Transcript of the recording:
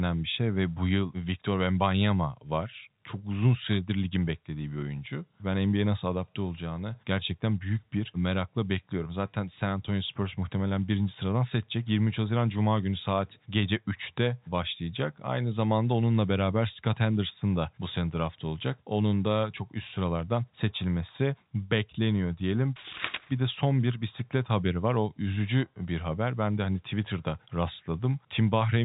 bir şey ve bu yıl Victor Wembanyama var. Çok uzun süredir ligin beklediği bir oyuncu. Ben NBA'ye nasıl adapte olacağını gerçekten büyük bir merakla bekliyorum. Zaten San Antonio Spurs muhtemelen birinci sıradan seçecek. 23 Haziran Cuma günü saat gece 3'te başlayacak. Aynı zamanda onunla beraber Scott Henderson da bu sene draft olacak. Onun da çok üst sıralardan seçilmesi bekleniyor diyelim. Bir de son bir bisiklet haberi var. O üzücü bir haber. Ben de hani Twitter'da rastladım. Tim Bahre